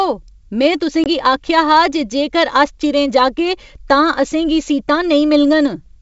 में तुसें गी आखेआ हा जे जेकर अस चिरें जाह्गे तां असें गी सीटां नेईं मिलङन।